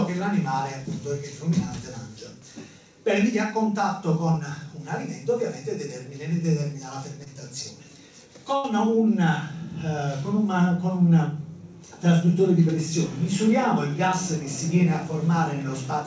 che l'animale appunto che il ruminante mangia. Bene, quindi a contatto con un alimento ovviamente determina, determina la fermentazione. Con un, uh, con una, con una trasduttore di pressione, misuriamo il gas che si viene a formare nello spazio